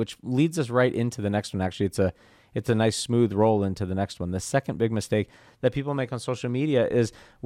which leads us right into the next one. Actually, it's a it's a nice smooth roll into the next one. The second big mistake that people make on social media is